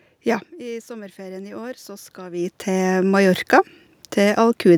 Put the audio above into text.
Ja, i sommerferien i år så skal vi til Mallorca, til Alcudia.